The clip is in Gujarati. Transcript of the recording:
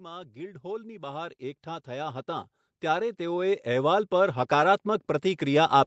ડેરીમાં ગિલ્ડહોલની બહાર એકઠાં થયાં હતાં, ત્યારે તેઓએ અહેવાલ પર હકારાત્મક પ્રતિક્રિયા